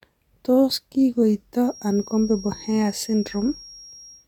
Tos kikoitoo uncombable hair syndrome?